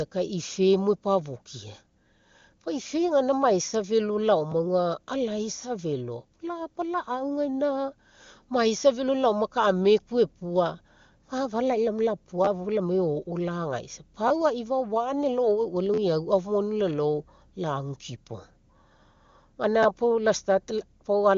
kai ife mo epafokia. Pau ife gaina maisa felo laoma auga, alaisa felo. La'apa laugaina maisa laoma kai ameku epua, ah afalai laoma lapauafuga lamai o'o lagaisa. Pau aifa one elao o'o eualai eauafogainiau lalao lagukipo. Gaina pau la start,